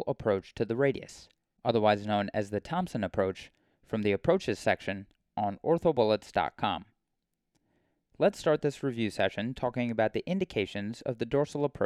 approach to the radius, otherwise known as the Thompson approach, from the approaches section on orthobullets.com. Let's start this review session talking about the indications of the dorsal approach